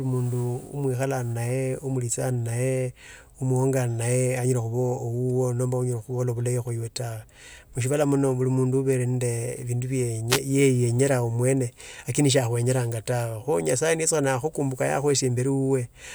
shiali mundu omuikhala nnaye mulitsa nnaye muonga naye wuwi, namba anyala khabola bulahi khuiwe tawe nyala khubola buli mundu alinende bundu ye yeinyeraa omwena lakini shiakhuenyora tawe kho nyasaye naye akhakumbuka yakhuesia imnilo wuwi